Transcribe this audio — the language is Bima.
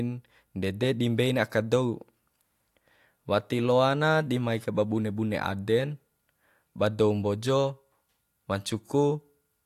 ndede di mbein aka dou wati loana di mai kaiba bune bune aden ba dou mbojo wancu ku